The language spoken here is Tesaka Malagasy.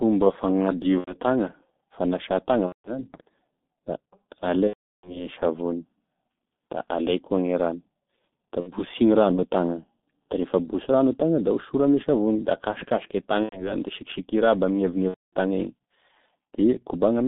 fomba fagnadiova tagna fanasatagna da alay savony da alay koa gne rano da bosigny rano e tagna ,da rehefa bosy rano e tagna da hosora ame savony da akasokasoky tsara tagna da sikisisikira tsara gn'agneviny gnagny da kombagny ame